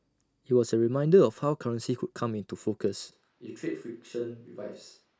IT was A reminder of how currency could come into focus if trade friction revives